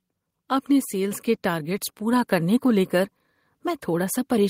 اپنے سیلز کے ٹارگیٹس پورا کرنے کو لے کر میں تھوڑا سا